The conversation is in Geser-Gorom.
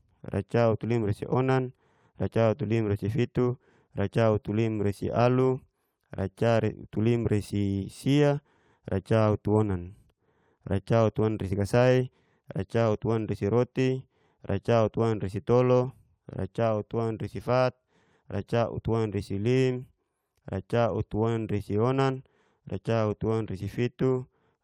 racautulimrasionan, racaulutimrasifitu. racaulutimrasialu, racautulimsarisia. racautuonan, racautuonanrasikasai, racautuonanrasiroti, racautuonanrasitolu. racautuonanrasifat, racautuonanrasilim racautuonanrasionan, racautuonanrasifitu,